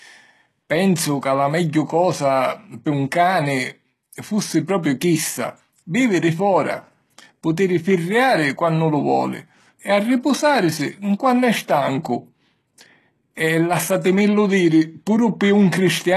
Pensu ca la megghiu cosa pi un cani fussi propiu chissa: vìviri fora, putiri firriari quannu lu voli e arripusàrisi quannu è stancu. E, lassatimillu diri, puru pi un cristianu